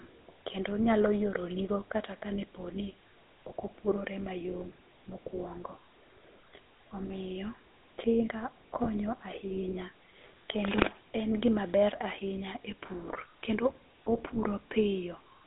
kendo nyalo yoro ni go kata ne po ni ok opurore mayom mokuongo. Omiyo, tinga konyo ahinya kendo en gima ber ahinya e pur. Kendo opuro piyo